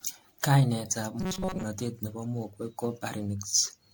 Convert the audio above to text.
kainetab muswognotet nebo mokwek ko pharynx